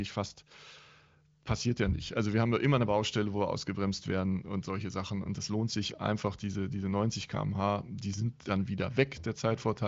fast passiert ja nicht. Also wir haben ja immer eine Baustelle, wo wir ausgebremst werden und solche Sachen. Und das lohnt sich einfach, diese, diese 90 km/h, die sind dann wieder weg, der Zeitvorteil.